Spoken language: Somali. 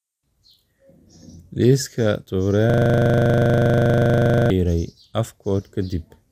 Liiska tababarayaasha eryay Afcon ka dib